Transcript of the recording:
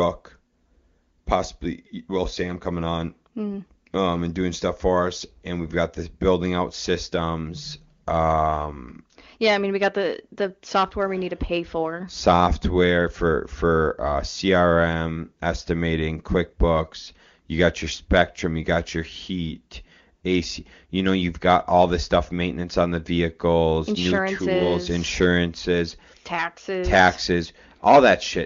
Brooke, possibly well Sam coming on, mm-hmm. um, and doing stuff for us, and we've got this building out systems um, yeah, I mean, we got the the software we need to pay for. Software for for uh, CRM estimating, QuickBooks. You got your Spectrum. You got your Heat. AC. You know, you've got all this stuff: maintenance on the vehicles, new tools, insurances, taxes, taxes, all that shit.